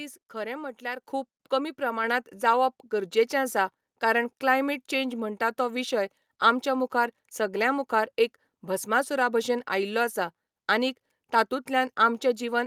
दीस खरें म्हटल्यार खूब कमी प्रमाणांत जावप गरजेचें आसा कारण क्लायमेट चेंज म्हणटा तो विशय आमच्या मुखार सगल्या मुखार एक भस्मासुरा भशेन आयिल्लो आसा आनीक तातूंतल्यान आमचें जिवन